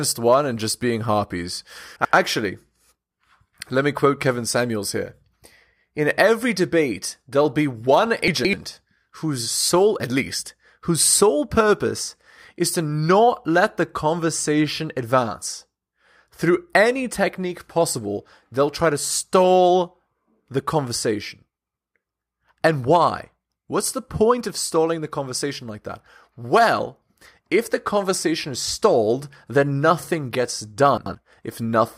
one and just being harpies. Actually, let me quote Kevin Samuels here. In every debate, there'll be one agent whose sole, at least, whose sole purpose is to not let the conversation advance. Through any technique possible, they'll try to stall the conversation. And why? What's the point of stalling the conversation like that? Well, if the conversation is stalled, then nothing gets done. If nothing